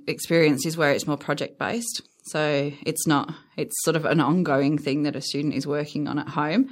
experience is where it's more project based. So it's not, it's sort of an ongoing thing that a student is working on at home